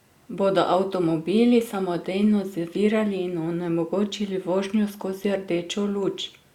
Bodo avtomobili samodejno zavirali in onemogočili vožnjo skozi rdečo luč?